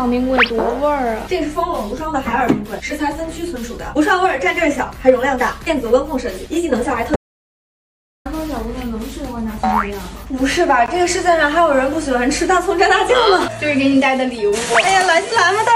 放冰柜多味儿啊！这是风冷无霜的海尔冰柜，食材分区存储的，不串味，占地小，还容量大。电子温控设计，一级能效还特方小姑娘能喜惯大葱油酱吗？不是吧，这个世界上还有人不喜欢吃大葱蘸大酱吗？就是给你带的礼物。哎呀，来就来嘛，带